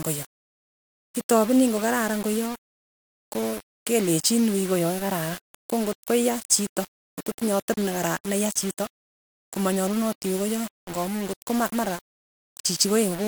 koya, itapeni ng'o kararan koya ko kelechin wiy koyyae kararan, ko ng'oy ko ya chito, kotkotinye atep nekara neya chito, komanyalunot iwe koya, ng'amu ng'ot ko ma- mara chichi koeen